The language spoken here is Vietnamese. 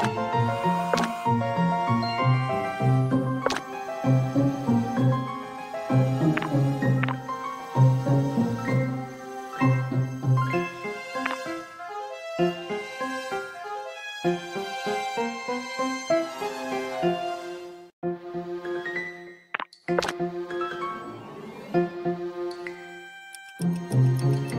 Thank